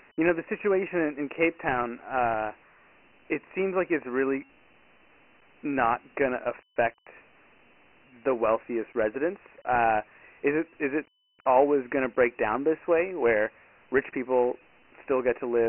You know, the situation in Cape Town, uh, it seems like it's really not going to affect the wealthiest residents. Uh, is it is it always going to break down this way where rich people still get to live